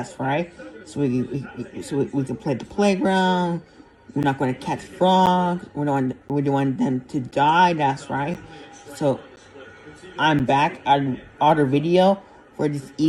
right. So we, we so we, we can play the playground. We're not going to catch frogs. We don't, want, we don't want them to die. That's right. So I'm back on other video for this